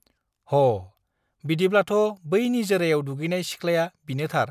होः बिदिब्लाथ बै निजोरायाव दुगैनाय सिख्लाया बिनोथार